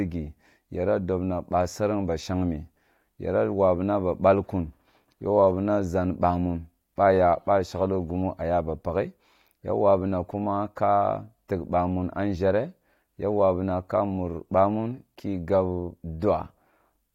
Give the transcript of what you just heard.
balgi yara dobra sa sereng ba shagme yora wabuna ba bal kun ya wabuna yara wabuna ba bal kun ya wabuna ʒan bumun baya ba shaglo gumu a yaba oakhe ya wabuna kuma ka tigh bamma nʒhere ya wanima ka tigh baman ki gab dua